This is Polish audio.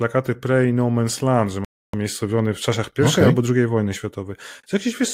plakaty Prey No Man's Land, że ma umiejscowiony w czasach I okay. albo II wojny światowej. Co jakiś, wiesz